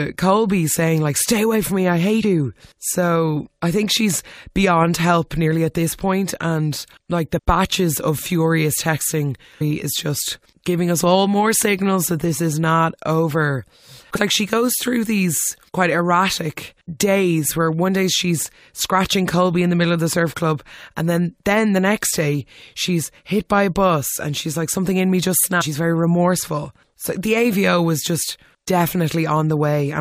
Colby saying, like, stay away from me, I hate you. So I think she's beyond help nearly at this point, And like the batches of furious texting is just giving us all more signals that this is not over. Because, like, she goes through these quite erratic days where one day she's scratching Colby in the middle of the surf club, and then, then the next day she's hit by a bus and she's like, something in me just snapped, she's very remorseful. So the AVO was just definitely on the way. And